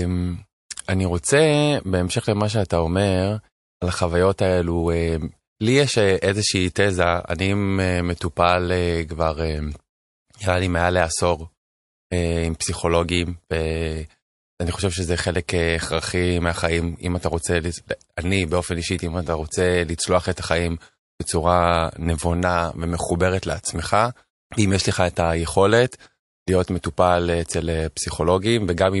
אני רוצה, בהמשך למה שאתה אומר, על החוויות האלו, אמ, לי יש אה, איזושהי תזה, אני אמ, מטופל אה, כבר, נראה לי, מעל לעשור עם פסיכולוגים. ו... אני חושב שזה חלק אה, הכרחי מהחיים, אם אתה רוצה, אני באופן אישית, אם אתה רוצה לצלוח את החיים בצורה נבונה ומחוברת לעצמך, אם יש לך את היכולת להיות מטופל אצל אה, פסיכולוגים, וגם